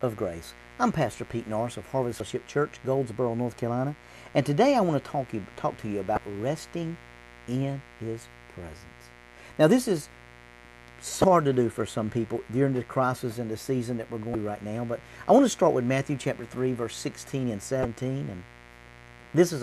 of Grace. I'm Pastor Pete Norris of Harvest Fellowship Church, Goldsboro, North Carolina, and today I want to talk, you, talk to you about resting in His presence. Now, this is so hard to do for some people during the crisis and the season that we're going through right now, but I want to start with Matthew chapter 3, verse 16 and 17, and this is